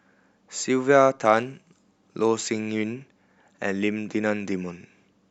Sylvia Tan Loh Sin Yun and Lim Denan Denon